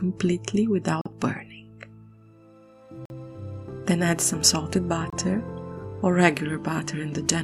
completely without burning. Then add some salted butter or regular butter and a